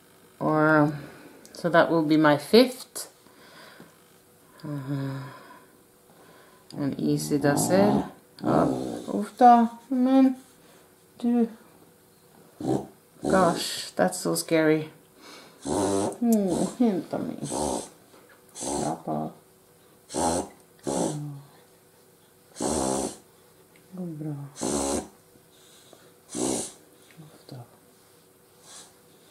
or so that will be my fifth uh and easy does it Uff da, men Gosh, that's so scary. Oh, hämta Dobra. Mów to.